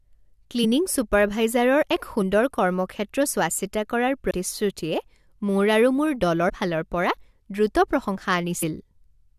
Cleaning চুপাৰভাইজাৰৰ এক সুন্দৰ কৰ্মক্ষেত্ৰ চোৱাচিতা কৰাৰ প্ৰতিশ্ৰুতিয়ে মোৰ আৰু মোৰ দলৰ ফালৰ পৰা দ্ৰুত প্ৰশংসা আনিছিল।